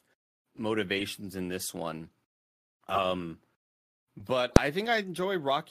motivations in this one. Um but I think I enjoy Rocky